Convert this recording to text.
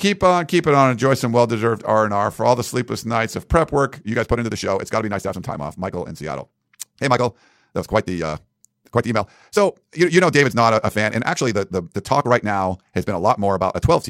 Keep on, keep it on. Enjoy some well-deserved R&R for all the sleepless nights of prep work you guys put into the show. It's got to be nice to have some time off. Michael in Seattle. Hey, Michael. That was quite the uh, quite the email. So you you know David's not a, a fan, and actually the the the talk right now – has been a lot more about a 12 team